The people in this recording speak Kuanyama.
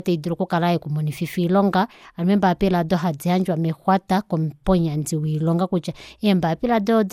taidulu okukala yeku monififa oilonga hano eembapila aado hadi yandjwa mexwata komuyandji woilonga kutya eembapila doye